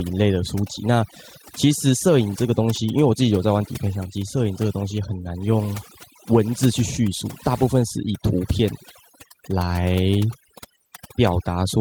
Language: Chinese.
影类的书籍。那其实摄影这个东西，因为我自己有在玩底片相机，摄影这个东西很难用文字去叙述，大部分是以图片来表达